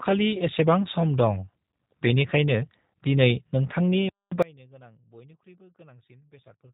खालि एसेबां सम दं, बेनिखायनो दिनै नोंथांनि बेसादफोरखौ